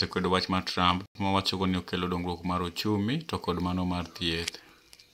osekwedo wach Trump ma owachogo ni okelo dongruok mar ochumi to gi mano mar weche thieth